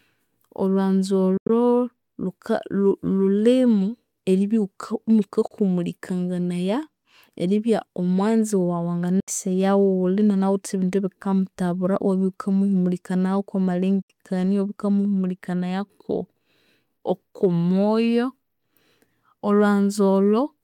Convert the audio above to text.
Olhwanzu olho lhuka lhu- lhulimu eribya ka- imukahumulikanganaya, eribya omwanzi waghu anginasa eyaghuli inianawithe ebindu ebikamutabura iwabya ighukamuhumulikanaya kwamalengekania, iwabya ighukamuhumulikanaya okwo kwomoyo. Olhwanzu olho